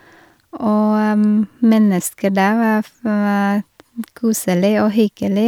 Og mennesker der var f var koselig og hyggelig.